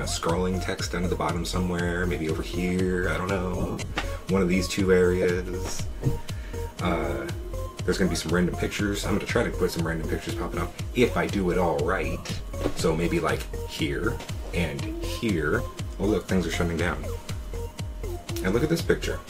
been a scrolling text down at the bottom somewhere, maybe over here, I don't know. One of these two areas. Uh, there's gonna be some random pictures. I'm gonna try to put some random pictures popping up if I do it all right. So maybe like here and here Oh look, things are shutting down. And look at this picture.